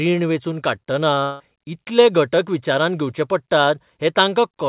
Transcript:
रीण वेंचून काडटना इतले घटक विचारांत घेवचे पडटात हें तांकां